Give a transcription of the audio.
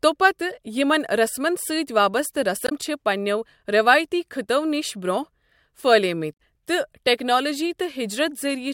تۄپتہِ یِمَن رسمن سۭتۍ وابستہٕ رسم چھِ پننٮ۪و رٮ۪وٲتی خٕطو نِش برونٛہہ پٔھلیمتۍ تہٕ ٹیکنالوجی تہٕ ہجرت ذریعہٕ